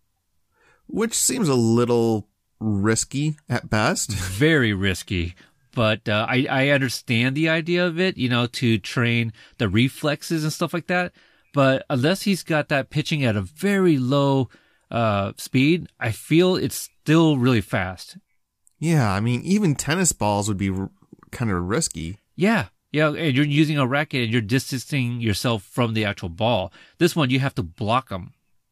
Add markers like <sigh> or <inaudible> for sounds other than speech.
Which seems a little risky at best. <laughs> Very risky but uh, I, I understand the idea of it, you know, to train the reflexes and stuff like that. But unless he's got that pitching at a very low uh, speed, I feel it's still really fast. Yeah, I mean, even tennis balls would be r- kind of risky. Yeah, yeah, and you're using a racket and you're distancing yourself from the actual ball. This one, you have to block them.